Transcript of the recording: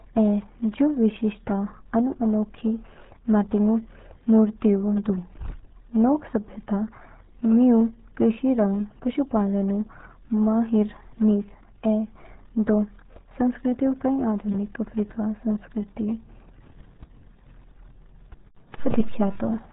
ऐ जू विशेषता आनू अनोखी माटिंगो मूर्तिया दू। नोक सभ्यता मिऊ कृषि रंग पशुपालनऊ माहिर निज, ऐ दो संस्कृतिऊ कई आधुनिक अफ्रीकी संस्कृतियों के तत्व दिखेतो।